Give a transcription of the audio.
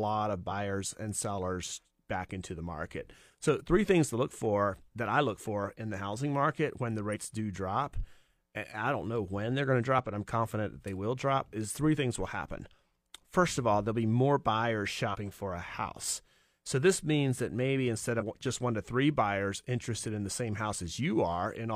lot of buyers and sellers back into the market. So, three things to look for that I look for in the housing market when the rates do drop I don't know when they're going to drop it. I'm confident that they will drop. Is three things will happen. First of all, there'll be more buyers shopping for a house. So this means that maybe instead of just one to three buyers interested in the same house as you are in